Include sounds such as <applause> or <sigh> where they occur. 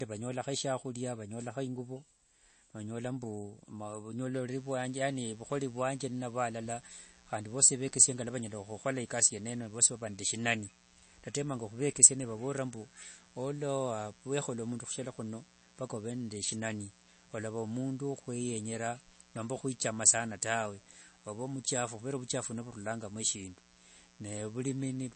vanyolaho eshiahuria, vanyolaho inguvo, vanyola mbu <hesitation> vuhori vwanje ninavo alala, handi vosi vechesia ngalwa vanyala huhola ikasi yene eyo, ni vosi vava nde esinani, ndatemanga huvechesia nevavorera mvu orula wehola omundu husialo huno mpaka ove nde eshinani, olava omundu wohweyenyera nomba hwichama saana tawe, ove muchafu ohuva vuchafu nivurulangamo eshindu, naye vurimi